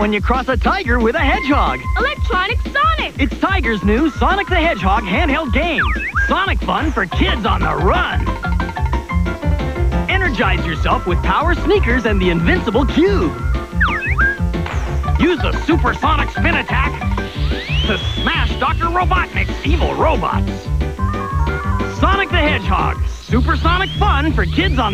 when you cross a tiger with a hedgehog? Electronic Sonic! It's Tiger's new Sonic the Hedgehog handheld game. Sonic fun for kids on the run. Energize yourself with Power Sneakers and the Invincible Cube. Use the supersonic spin attack to smash Dr. Robotnik's evil robots. Sonic the Hedgehog, supersonic fun for kids on